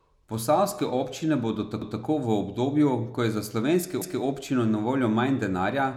Posavske občine bodo tako v obdobju, ko je za slovenske občine na voljo manj denarja,